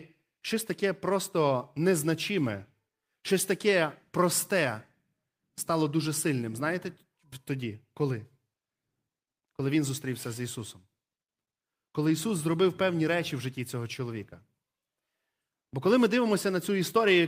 щось таке просто незначиме, щось таке просте стало дуже сильним. Знаєте тоді, коли? Коли він зустрівся з Ісусом. Коли Ісус зробив певні речі в житті цього чоловіка. Бо коли ми дивимося на цю історію,